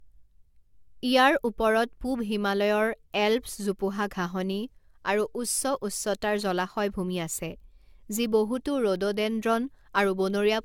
ইয়াৰ ওপৰত পূব হিমালয়ৰ এলপছ জোপোহা ঘাঁহনি আৰু উচ্চ উচ্চতাৰ জলাশয় ভূমি আছে যি বহুতো ৰড'ডেনড্ৰন আৰু বনৰীয়া